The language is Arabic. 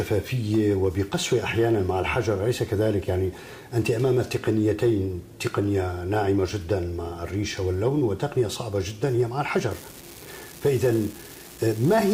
بشفافيه وبقسوه احيانا مع الحجر اليس كذلك يعني انت امام تقنيتين تقنيه ناعمه جدا مع الريشه واللون وتقنيه صعبه جدا هي مع الحجر فاذا ما